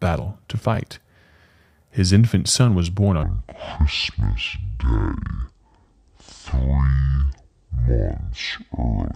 battle to fight. His infant son was born on Christmas Day, three months early.